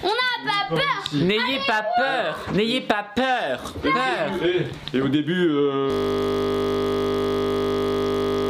On n'a pas peur. N'ayez pas peur. N'ayez pas peur. Eh, et, au début, euh,